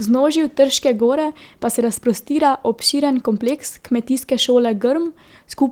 V vznožju Trške Gore pa se razprostira obširen kompleks Kmetijske šole Grm skupaj